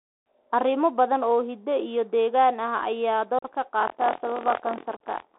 Arrimo badan oo hidde iyo deegaan ah ayaa door ka qaata sababa kansarka.